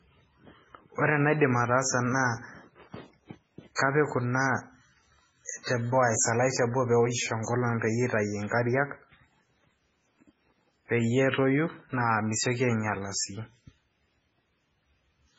ore enaidim ataasa naa kapik kuna teboo, aisalaash teboo peewosh enkolong peyie itai inkariak peyie etoyu naa mesioki ainyiala sii[PPAUSE].